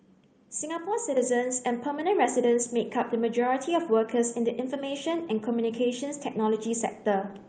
Singapore citizens and permanent residents make up the majority of workers in the information and Communications Technology sector